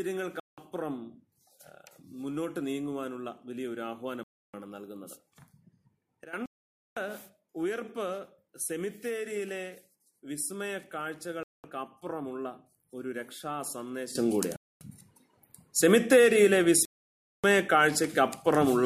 സാഹചര്യങ്ങൾക്കപ്പുറം മുന്നോട്ട് നീങ്ങുവാനുള്ള വലിയൊരു ആഹ്വാനമാണ് നൽകുന്നത് രണ്ട് ഉയർപ്പ് സെമിത്തേരിയിലെ വിസ്മയ കാഴ്ചകൾക്കപ്പുറമുള്ള ഒരു രക്ഷാ സന്ദേശം കൂടിയാണ് സെമിത്തേരിയിലെ വിസ്മയ കാഴ്ചക്കപ്പുറമുള്ള